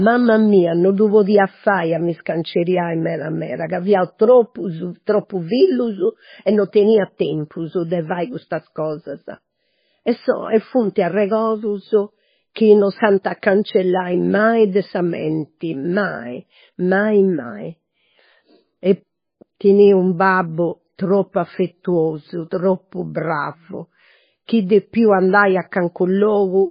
Mama mia non ddu podia scanceriai meda meda ca fiaus tropus, tropus fillus e non tenia tempus de fai custas cosas. E sono e funt arregodus chi non s'ant cancellai mai de sa menti, mai mai mai. Tenia u' babbu tropu afetuosu, tropu bravu, chi depiu andai a calicunu logu,